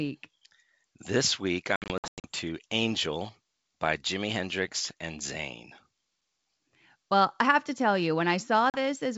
week? This week I'm listening to Angel by Jimi Hendrix and Zayn. Well, I have to tell you, when I saw this as